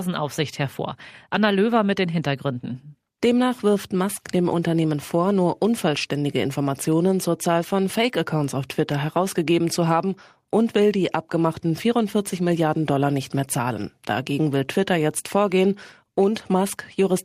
US-Börsenaufsicht hervor. Anna Löwer mit den Hintergründen. Demnach wirft Musk dem Unternehmen vor, nur unvollständige Informationen zur Zahl von Fake-Accounts auf Twitter herausgegeben zu haben und will die abgemachten 44 Milliarden Dollar nicht mehr zahlen. Dagegen will Twitter jetzt vorgehen und Musk juristisch